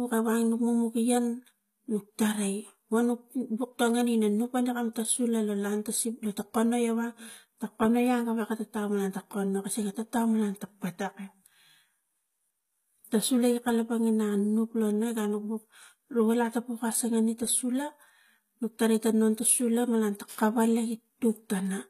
puk evang ipuk i iang nuk tarai nuk nuk ga ngan ina nupana kam ta sule lo lanta si lo ta kanai ewa ta kanai a gawek ka tatau nan ta kono a siga tatau malang ta patak, ta sule i kalapang ina anuk lo na ga, nukvuk lo val atapuk a sagani ta sula nuk tarai ta nun ta sula malang ta kavale ipuk tono,